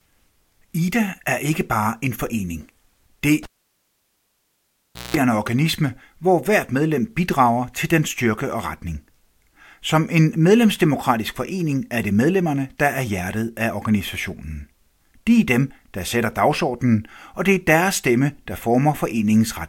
Ida er ikke bare en forening. Det pulserende organisme, hvor hvert medlem bidrager til den styrke og retning. Som en medlemsdemokratisk forening er det medlemmerne, der er hjertet af organisationen. De er dem, der sætter dagsordenen, og det er deres stemme, der former foreningens